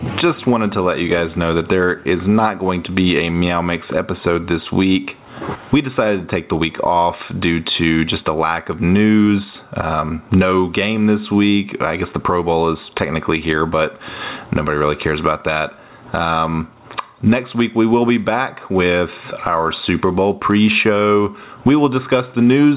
Just wanted to let you guys know that there is not going to be a Meow Mix episode this week. We decided to take the week off due to just a lack of news. Um, no game this week. I guess the Pro Bowl is technically here, but nobody really cares about that. Um, next week, we will be back with our Super Bowl pre show we will discuss the news